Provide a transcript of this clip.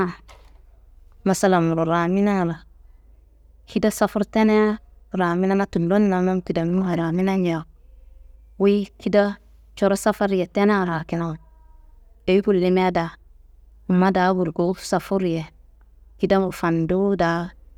masalambo ramina la, kida safur tenia ramina na tullon namum kidenunwa ramina nja, wuyi kida coro safarriye tena rakinawo, eyi gullimia daa numma daa burgowu safurri ye kidangu fanduwu daa